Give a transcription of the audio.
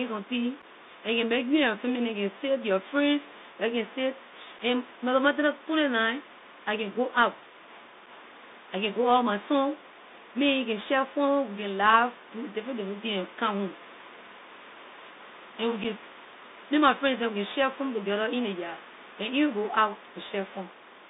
in somethings a can make you and your family neh can sit your friends your can sit and twenty- nine I can go out I can go out with my son me and he can share fun we can laugh we can do different different thing and come home and we can me and my friends neh we share fun together in ley yard we can even go out and share fun.